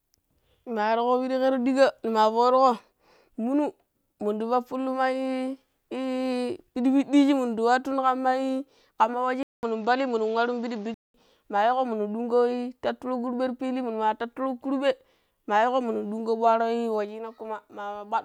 Ne maa warƙo piɗi ƙerodika̱ ne maa fo̱o̱ruƙo mimu, minɗa pappullu mai-i-piɗi pidiiji mundi watun kaii kammai kamma wuciina minun pali mimun waro̱n piɗi biki maa yiƙo mimuin ɗingoii tatturo̱ kurɓe ti fili, mimu maa tatturo̱ kurɓe, maa yiƙƙo minun nɗyngƙo bwaaro̱ wuciina kuma, maa kpaɗɗuƙo